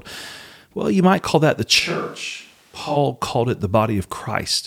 Well, you might call that the church. Paul called it the body of Christ.